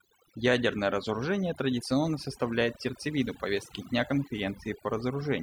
Ядерное разоружение традиционно составляет сердцевину повестки дня Конференции по разоружению.